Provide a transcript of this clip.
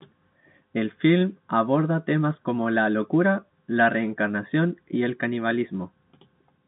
El film aborda temas como la locura, la reencarnación y el canibalismo.